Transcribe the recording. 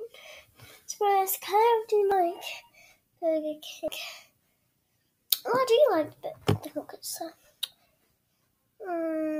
it's what I kind of do not like Burger King. Oh, I do like the, the crooked